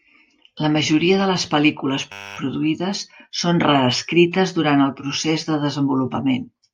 La majoria de les pel·lícules produïdes són reescrites durant el procés de desenvolupament.